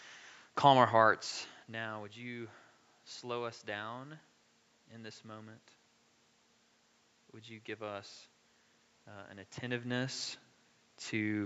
calm our hearts now? Would you slow us down in this moment? Would you give us uh, an attentiveness to